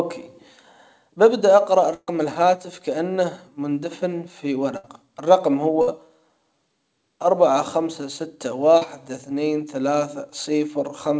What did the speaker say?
اوكي ما ببدأ اقرأ رقم الهاتف كانه مندفن في ورقة الرقم هو اربعة خمسة ستة واحد اثنين ثلاثة صفر خمسة